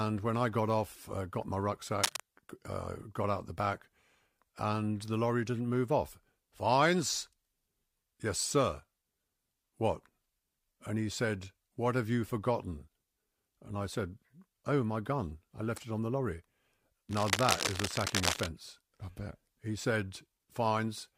And when I got off, uh, got my rucksack, uh, got out the back, and the lorry didn't move off. Fiennes, Yes, sir. What? And he said, What have you forgotten? And I said, Oh, my gun. I left it on the lorry. Now that is a sacking offence. I bet. He said, Fiennes.